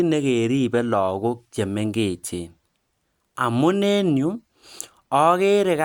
nekeribe lagook chemengechen. amun enyu ageere